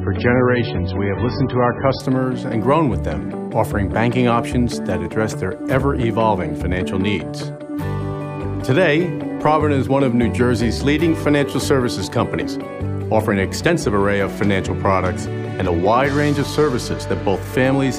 For generations, we have listened to our customers and grown with them, offering banking options that address their ever-evolving financial needs. Today, Provident is one of New Jersey's leading financial services companies, offering an extensive array of financial products and a wide range of services that both families